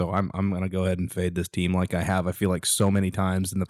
I'm I'm gonna go ahead and fade this team like I have. I feel like so many times in the